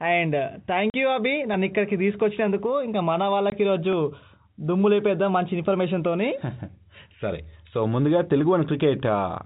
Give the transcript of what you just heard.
and thank you అభి నన్ను ఇక్కడికి తీసుకొచ్చినందుకు ఇంకా మన వాళ్ళకి ఈరోజు దుమ్ములు లేపేద్దాం మంచి ఇన్ఫర్మేషన్తోని సరే సో ముందుగా తెలుగు వన్ క్రికెట్